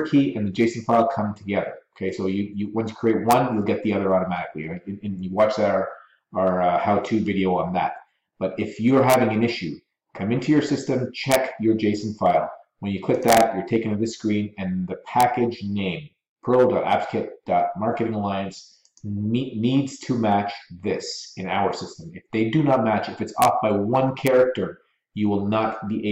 key and the JSON file come together. Okay, so you, you once you create one, you'll get the other automatically, right? And, and you watch that our, our uh, how-to video on that. But if you're having an issue, come into your system, check your JSON file. When you click that, you're taken to this screen and the package name, pearl.appkit.marketingalliance needs to match this in our system. If they do not match, if it's off by one character, you will not be